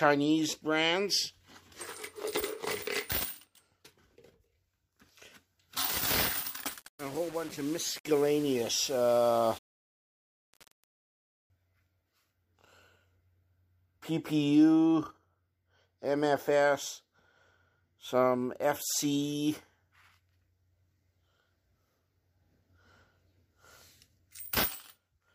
Chinese brands. And a whole bunch of miscellaneous uh, PPU, MFS, some FC but